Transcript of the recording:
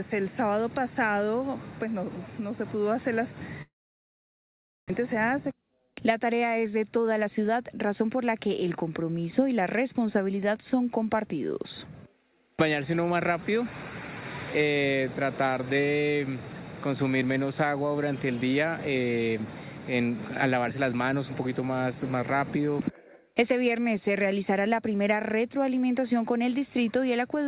el sábado pasado pues no, se pudo hacer las, normalmente se hace. La tarea es de toda la ciudad, razón por la que el compromiso y la responsabilidad son compartidos. Bañarse uno más rápido, eh, tratar de consumir menos agua durante el día, eh, lavarse las manos un poquito más, más rápido. Este viernes se realizará la primera retroalimentación con el distrito y el